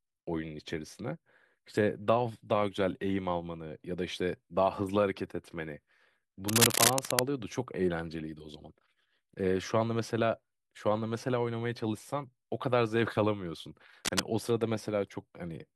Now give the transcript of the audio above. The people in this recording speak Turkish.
oyunun içerisine. İşte daha daha güzel eğim almanı ya da işte daha hızlı hareket etmeni bunları falan sağlıyordu. Çok eğlenceliydi o zaman. Ee, şu anda mesela şu anda mesela oynamaya çalışsan o kadar zevk alamıyorsun. Hani o sırada mesela çok hani